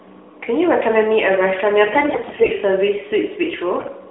can you recommend me a restaurant near Pan Pacific Service Suites Beach Road